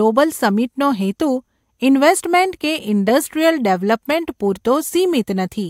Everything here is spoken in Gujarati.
ગ્લોબલ સમિટનો હેતુ, ઇન્વેસમેન્ટ કે ઇન્ડસ્ટ્રીયલ ડેવલપમેન્ટ પુરતો સિમિત નથી.